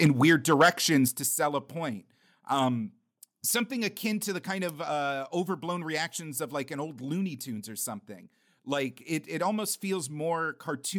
in weird directions to sell a point. Um, something akin to the kind of uh, overblown reactions of like an old Looney Tunes or something. Like it, it almost feels more